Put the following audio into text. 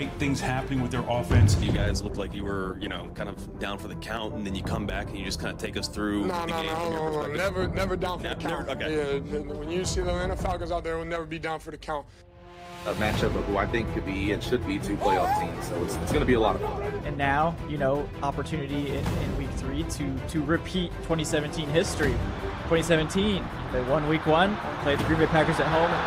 things happening with their offense. You guys looked like you were, you know, kind of down for the count, and then you come back and you just kind of take us through no, the no, game. No, never, never down for never, the count. okay. Yeah, when you see the Atlanta Falcons out there, we'll never be down for the count a matchup of who I think could be and should be two playoff teams. So it's, it's going to be a lot of fun. And now, you know, opportunity in, in week three to, to repeat 2017 history. 2017. They won week one, played the Green Bay Packers at home and